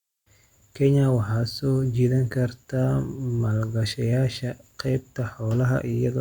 Kenya waxay soo jiidan kartaa maalgashadayaasha qaybta xoolaha iyada